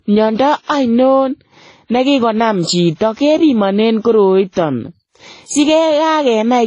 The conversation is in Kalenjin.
miondo oino nekikonam chito kebimonen koroiton siyekakenai